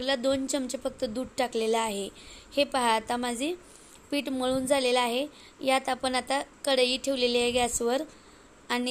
एकला दोन चमचे फक्त दूध टाकलेलं आहे हे पहा आता माझी पीठ मळून झालेलं आहे यात आपण आता कढई ठेवलेली आहे गॅसवर आणि